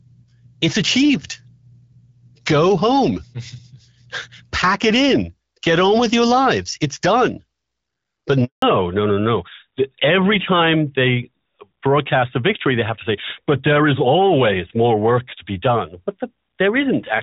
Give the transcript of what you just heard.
It's achieved. Go home, pack it in, get on with your lives. It's done. But no, no, no, no. Every time they broadcast a victory, they have to say, but there is always more work to be done. What the? There isn't